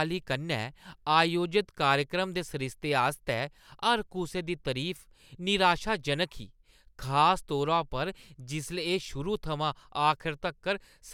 चाल्ली कन्नै आयोजत कार्यक्रम दे सरिस्ते आस्तै हर कुसै दी तरीफ निराशाजनक ही, खास तौरा पर जिसलै एह् शुरू थमां आखर तक्कर